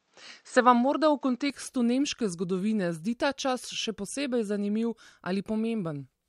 Se vam morda v kontekstu nemške zgodovine zdi ta čas še posebej zanimiv ali pomemben?